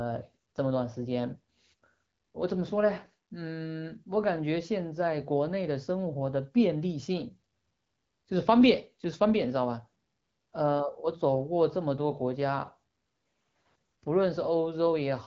这么段时间，我怎么说呢？嗯，我感觉现在国内的生活的便利性就是方便，就是方便，你知道吧？呃，我走过这么多国家，不论是欧洲也